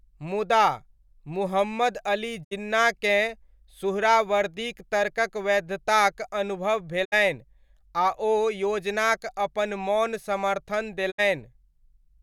मुदा, मुहम्मद अली जिन्नाकेँ सुहरावर्दीक तर्कक वैधताक अनुभव भेलनि आ ओ योजनाक अपन मौन समर्थन देलनि।